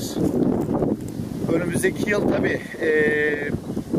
Önümüzdeki yıl tabii e,